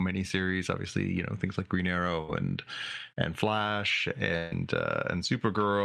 many series, obviously, you know, things like Green Arrow and and Flash and uh, and Supergirl